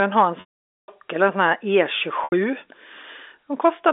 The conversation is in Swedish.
den har en sockel, en sån här E27. De kostar